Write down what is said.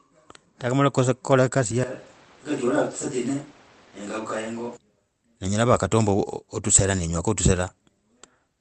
Ndakamala kola ekasi, nizyakola tsisaa tsinne, nengaluka yingo, nenyola vakatomba otusala, nenywako tusala